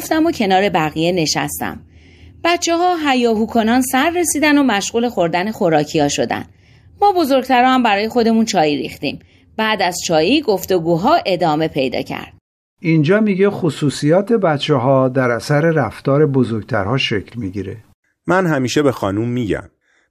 و کنار بقیه نشستم بچه ها هیاهو کنان سر رسیدن و مشغول خوردن خوراکی شدن ما بزرگترها هم برای خودمون چای ریختیم بعد از چایی گفتگوها ادامه پیدا کرد اینجا میگه خصوصیات بچه ها در اثر رفتار بزرگترها شکل میگیره من همیشه به خانوم میگم